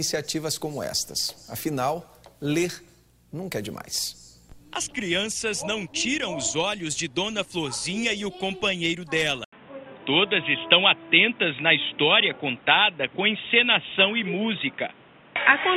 iniciativas como estas. Afinal, ler nunca é demais. As crianças não tiram os olhos de Dona Florzinha e o companheiro dela. Todas estão atentas na história contada com encenação e música. A